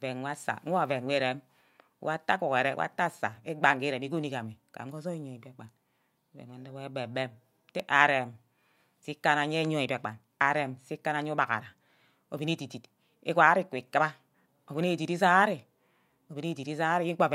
asa-wor oven we ireme, wor atte asar, wor atte aguhure, wor atte asa, igbange irem ke onick ame gam ke osoil enio biakpan mme oven ndueor egbe-gbe nte arem je ikana oye yoi mbiakpan, arem je kana-eyeah ubgghara oven edit-dit usai ari,